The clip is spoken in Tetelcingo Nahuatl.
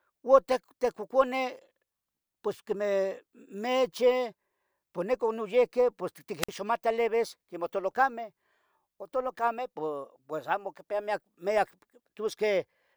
uo ticoconeh pos quemeh nieche pos nican noyeuqui tiquixomatih lalevis quemih tolocameh, tolocameh pos amo quipeya meyac